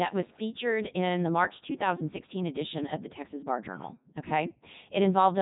that was featured in the March 2016 edition of the Texas Bar Journal. Okay. It involved